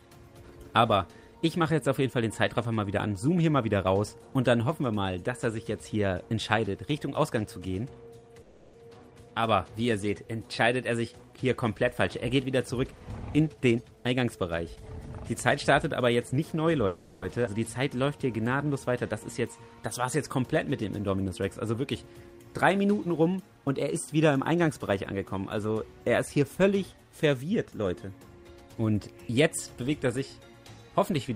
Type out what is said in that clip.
Aber ich mache jetzt auf jeden Fall den Zeitraffer mal wieder an, zoome hier mal wieder raus und dann hoffen wir mal, dass er sich jetzt hier entscheidet, Richtung Ausgang zu gehen. Aber wie ihr seht, entscheidet er sich hier komplett falsch. Er geht wieder zurück in den Eingangsbereich. Die Zeit startet aber jetzt nicht neu, Leute. die Zeit läuft hier gnadenlos weiter. Das ist jetzt, das war es jetzt komplett mit dem Indominus Rex. Also wirklich drei Minuten rum und er ist wieder im Eingangsbereich angekommen. Also er ist hier völlig verwirrt, Leute. Und jetzt bewegt er sich hoffentlich